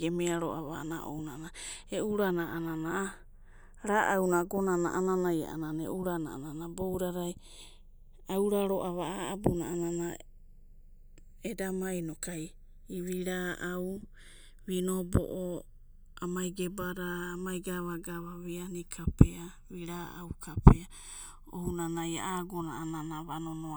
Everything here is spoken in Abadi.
gemiaroava a'anana e'u urana ana rau'una agonana a'anana iboudadai aura roava eda mai vi rau'u, vi nobo'o emai gebada, amai gava gava vi'ani kapea, vi ra'au ounanai aa agona a'anana ava'nonoa